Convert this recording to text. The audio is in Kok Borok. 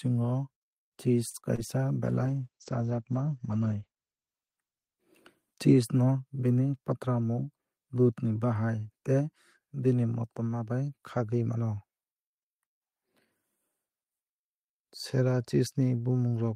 bisingo cheese kaisa belai chajakma manwui. Cheese no bini pathramung dudh ni bahai tei bini motoma bai khagwui mano. Sera cheese ni bumung rok